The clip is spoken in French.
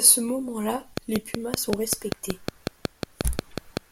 ce moment-là, les Pumas sont respectés.